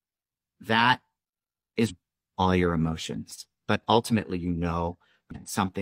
that is all your emotions. But ultimately, you know again, something